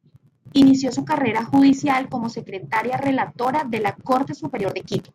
Inició su carrera judicial como secretaria relatora de la Corte Superior de Quito.